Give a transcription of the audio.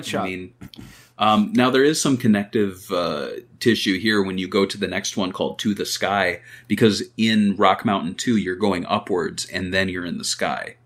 sweatshop. I mean, um, now there is some connective uh, tissue here when you go to the next one called "To the Sky," because in Rock Mountain Two you're going upwards and then you're in the sky.